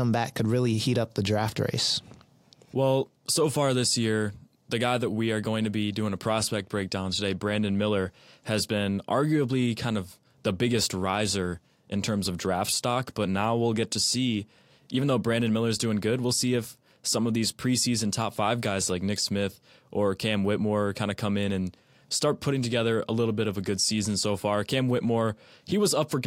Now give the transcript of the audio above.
come back could really heat up the draft race. Well, so far this year, the guy that we are going to be doing a prospect breakdown today, Brandon Miller, has been arguably kind of the biggest riser in terms of draft stock, but now we'll get to see even though Brandon Miller's doing good, we'll see if some of these preseason top five guys like Nick Smith or Cam Whitmore kind of come in and start putting together a little bit of a good season so far. Cam Whitmore, he was up for